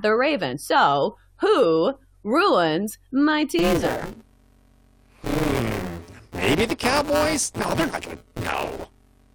the Ravens. So, who ruins my teaser. Hmm. Maybe the Cowboys? No, they're not going to. No.